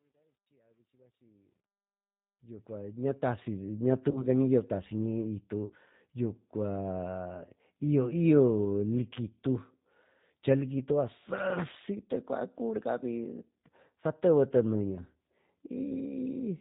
chiya cuachi natasi ñatatuvica ñayeve taasiñi itu y yo likitu chaa likitu yucua sasite cuba cubirca satevete neñe y